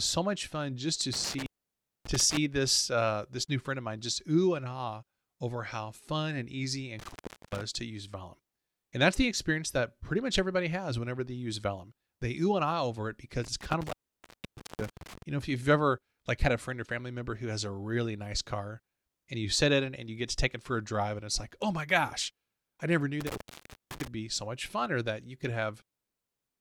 so much fun just to see this uh, this new friend of mine just ooh and ah over how fun and easy and was to use vellum. And that's the experience that pretty much everybody has whenever they use Vellum. They ooh and ah over it because you know, if you've ever like had a friend or family member who has a really nice car and you sit in it and you get to take it for a drive and it's like, oh my gosh, I never knew be so much fun or that you could have